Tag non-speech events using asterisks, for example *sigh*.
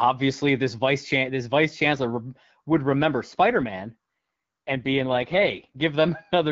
obviously, this vice chan- this vice chancellor re- would remember Spider Man and being like, "Hey, give them *laughs* another